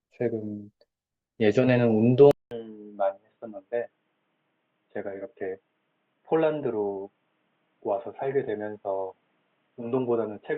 최근 예전에는 운동을 많이 했었는데 제가 이렇게 폴란드로 와서 살게 되면서 운동보다는 책을